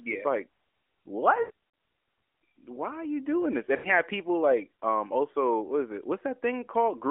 Yeah. Like what? Why are you doing this? And had people like um also what is it? What's that thing called